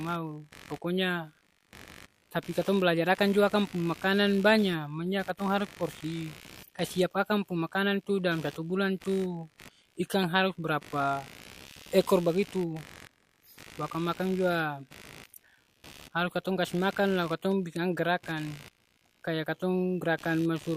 mau. Pokonya tapi katong blajar jua akang pung makanan banya. Maunya katong harus porsi kas siap akang pung makanan tu dalam satu bulan tu ikan harus brapa ekor bagitu, bar akang makang jua harus katong kasi makan lalu katong biking akang gerakan. Kaya katong gerakan mo suruh